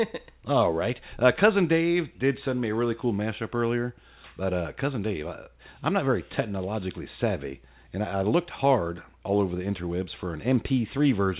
All right. Uh, Cousin Dave did send me a really cool mashup earlier. But uh, Cousin Dave, I, am not very technologically savvy and I, looked hard all over the interwebs for an MP3 version